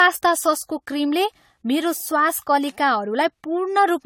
pasta ससको क्रिमले मेरो स्वाद कलिकाहरूलाई पूर्ण रूपमा